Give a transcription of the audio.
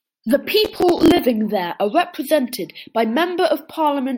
The people living there are represented by member of parliament,